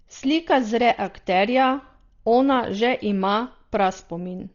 Slika zre akterja, ona že ima praspomin.